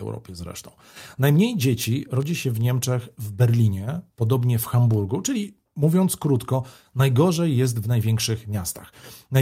Europie zresztą. Najmniej dzieci rodzi się w Niemczech, w Berlinie, podobnie w Hamburgu, czyli Mówiąc krótko, najgorzej jest w największych miastach.